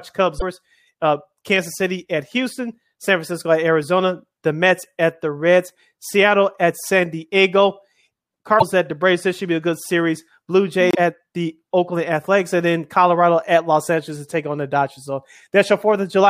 Cubs Brewers. Uh, Kansas City at Houston, San Francisco at Arizona, the Mets at the Reds, Seattle at San Diego, Cardinals at the Braves. This should be a good series. Blue Jays at the Oakland Athletics, and then Colorado at Los Angeles to take on the Dodgers. So that's your Fourth of July